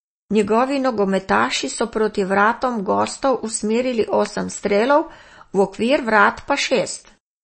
Njegovi nogometaši so proti vratom gostov usmerili osem strelov, v okvir vrat pa šest.